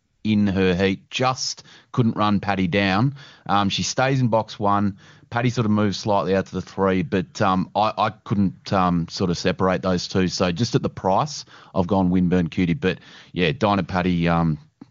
in her heat, just couldn't run Patty down. Um, she stays in box one. Paddy sort of moved slightly out to the three, but um, I, I, couldn't um, sort of separate those two. So just at the price, I've gone Winburn Cutie. But yeah, Dinah Paddy um,